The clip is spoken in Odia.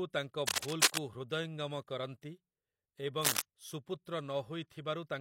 ତାଙ୍କ ଭୁଲ୍‌କୁ ହୃଦୟଙ୍ଗମ କରନ୍ତି ଏବଂ ସୁପୁତ୍ର ନ ହୋଇଥିବାରୁ